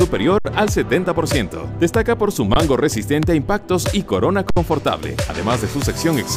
superior al 70%. Destaca por su mango resistente a impactos y corona confortable, además de su sección